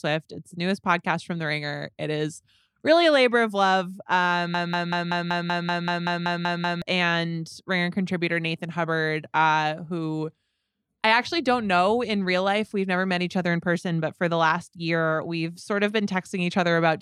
Swift. It's the newest podcast from The Ringer. It is really a labor of love um, and Ringer contributor Nathan Hubbard, uh, who I actually don't know in real life. We've never met each other in person, but for the last year, we've sort of been texting each other about